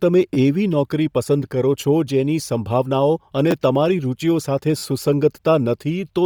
તમે એવી નોકરી પસંદ કરો છો જેની સંભાવનાઓ અને તમારી રુચિઓ સાથે સુસંગતતા નથી, તો